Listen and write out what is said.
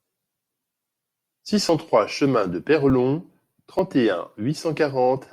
six cent trois cHEMIN DE PEYRELONG, trente et un, huit cent quarante